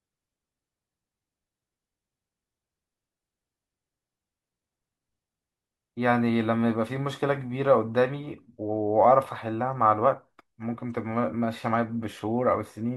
يعني لما يبقى في مشكلة كبيرة قدامي وأعرف أحلها مع الوقت ممكن تبقى ما- ماشية معايا بالشهور أو السنين